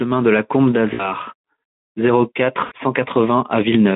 chemin de la Combe d'Azard, zéro quatre, cent quatre-vingts à Villeneuve